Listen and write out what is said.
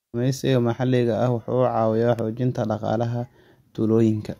Kalluumeysiga maxalliga ah wuxuu caawiyaa xoojinta dhaqaalaha tuulooyinka.